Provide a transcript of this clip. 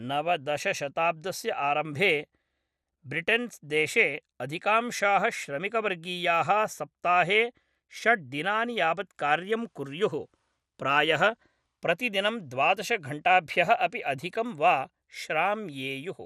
नवदश शताब्दस्य आरम्भे ब्रिटेन्देशस्य अधिकांशाः श्रमिकवर्गीयाः सप्ताहे षड्दिनानि यावत् कार्यं कुर्युः, प्रायः प्रतिदिनं द्वादशघण्टाभ्यः अपि अधिकं वा श्राम्येयुः।